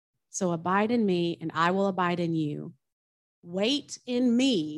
So abide in me and I will abide in you. Wait in me